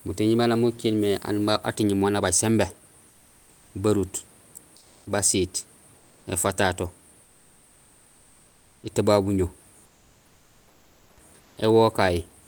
Muting maan muciil mé aan nak ating mo nabaj simbé: barut, basiit, éfatato, étubabuño, éwukay.